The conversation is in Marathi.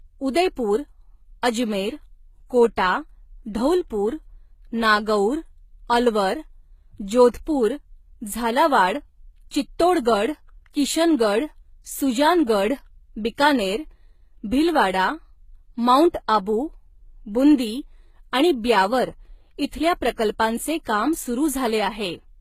उदयपूर, अजमेर, कोटा, धौलपूर, नागौर, अलवर, जोधपूर, झालावाड, चित्तौडगढ, किशनगढ, सुजानगढ, बिकानेर, भीलवाडा, माउंट आबू, बूंदी आणि ब्यावर इथल्या प्रकल्पांचे काम सुरू झाले आहे.